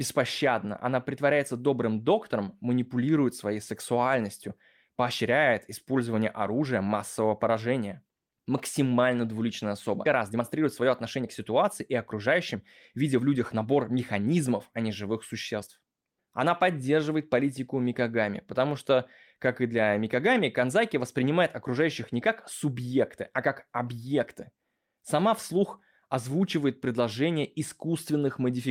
беспощадна, она притворяется добрым доктором, манипулирует своей сексуальностью, поощряет использование оружия массового поражения. Максимально двуличная особа, раз демонстрирует свое отношение к ситуации и окружающим, видя в людях набор механизмов, а не живых существ. Она поддерживает политику Микагами, потому что, как и для Микагами, Канзаки воспринимает окружающих не как субъекты, а как объекты – Сама вслух озвучивает предложение искусственных